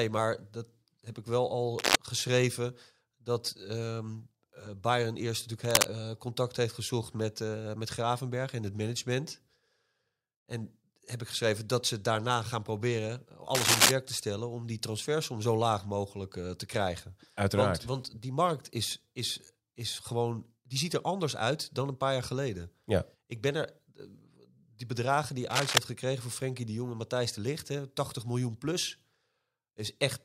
maar dat heb ik wel al geschreven dat um, Bayern eerst natuurlijk eh, contact heeft gezocht met, eh, met Gravenberg en het management. En heb ik geschreven dat ze daarna gaan proberen alles in het werk te stellen om die transfersom zo laag mogelijk te krijgen. Uiteraard. Want, want, die markt is, is, is gewoon, die ziet er anders uit dan een paar jaar geleden. Ja. Ik ben er, die bedragen die Ajax heeft gekregen voor Frenkie de Jong en Matthijs de Ligt, hè, 80 miljoen plus is echt